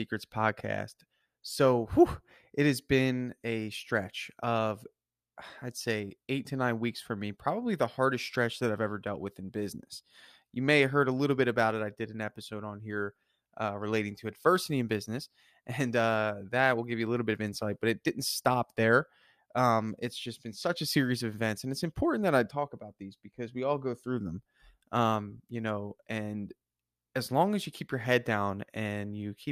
Secrets Podcast. So, whew, it has been a stretch of, I'd say, eight to nine weeks for me, probably the hardest stretch that I've ever dealt with in business. You may have heard a little bit about it. I did an episode on here uh, relating to adversity in business, and uh, that will give you a little bit of insight, but it didn't stop there. Um, it's just been such a series of events, and it's important that I talk about these because we all go through them um, you know, and as long as you keep your head down and you keep